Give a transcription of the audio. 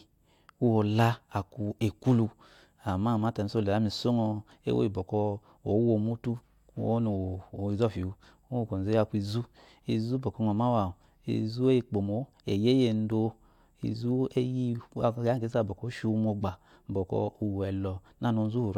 owola aku ekulu ama mata misole ewo iyibɔkɔ owo mutu wonu izɔfi wu kuoze aku izu izu bɔkɔ əɔ mawu awu izu eyi ikpomo-o eyi eyi edo, ezu kiya ngyi bɔkɔ kisa bɔkɔ oshuwu mogba bɔkɔ uwelɔ nana ozuwura